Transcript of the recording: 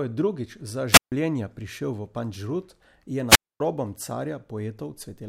je drugič za življenja prišel v Pandžrud, je grobom carja poetov cvetela